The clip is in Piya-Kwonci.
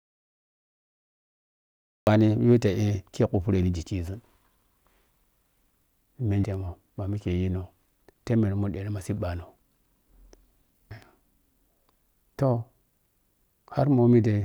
kobani pake ta a ke ku pure ni ghiggki zun ments mo ma mike yino temmeno mundi no ma siiɓano toh har moni ɗai